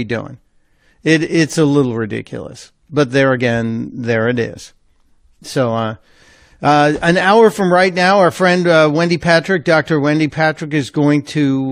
doing? It it's a little ridiculous, but there again, there it is. So. Uh, uh, an hour from right now, our friend uh, Wendy Patrick, Dr. Wendy Patrick, is going to